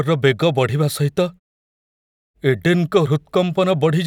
ବେଗ ବଢ଼ିବା ସହିତ ଏଡେନ୍‌ଙ୍କ ହୃତ୍‌କମ୍ପନ